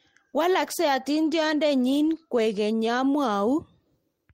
waloksei atindionde nyin kwekeny ya mwou